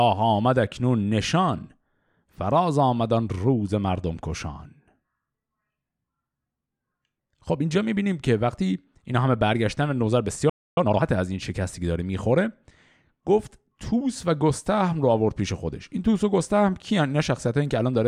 آمد اکنون نشان فراز آمدان روز مردم کشان خب اینجا میبینیم که وقتی اینا همه برگشتن و نوزر بسیار ناراحت از این شکستی که داره میخوره گفت توس و گستهم رو آورد پیش خودش این توس و گستهم کیان اینا شخصیت که الان داره